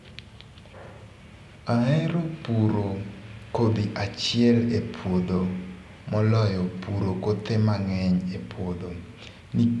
ahero puro kodhi achiel e puodho moloyo puro kothe mang'eny e puodho